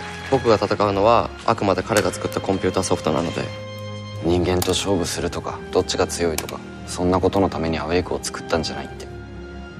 僕が戦うのはあくまで彼が作ったコンピューターソフトなので人間と勝負するとかどっちが強いとかそんなことのためにアウェイクを作ったんじゃないって